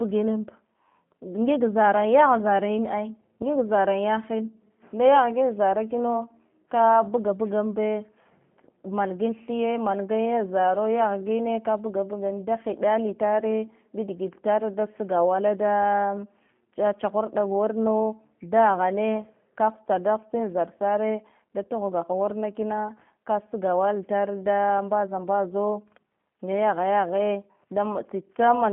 bugine amb ngiga zaro yah zaraine ai ngiga zara yahayin da yahgine zaro kino ka buga buga yininde managin thiye manga yi zaroo yahgine ka buga buga ambe da hiɗalitare ba digitare da sugawala da chuhurɗa wurno dahane ka hutsawadala hutsin zarsare da tuhgaha wurna kina ka sgawala itare da mbaza mbazo naya haya yahe da tsitsa